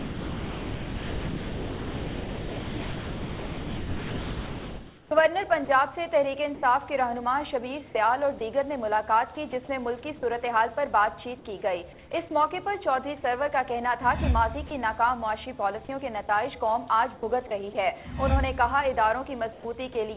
governor Punjab से तहरीक इंसाफ के रहनुमा शबीर सयाल और दीगर ने मुलाकात की जिसमें मुल्क की सूरत हाल पर बातचीत की गई इस मौके पर चौधरी सरवर का कहना था कि माजी की नाकाम मुआशी पॉलिसियों के नतज कौम आज भुगत रही है उन्होंने कहा इदारों की मजबूती के